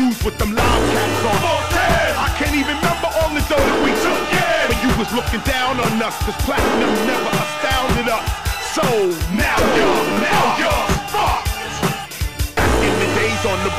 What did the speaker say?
moves with them loud cats on. I can't even remember all the dough that we took. Yeah. But you was looking down on us, cause platinum never astounded us. So now y'all, now y'all, fuck. Back in the days on the